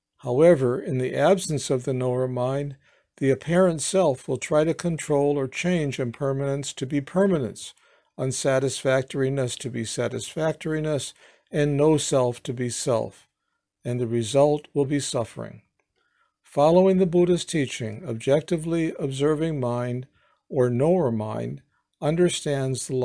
However, in the absence of the knower mind, the apparent self will try to control or change impermanence to be permanence, unsatisfactoriness to be satisfactoriness, and no self to be self, and the result will be suffering. Following the Buddha's teaching, objectively observing mind or knower mind, understands the